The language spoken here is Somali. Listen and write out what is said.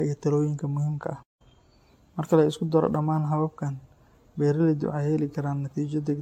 iyo talooyinka muhiimka ah. Marka la isku daro dhammaan hababkan, beeraleydu waxay heli karaan natiijo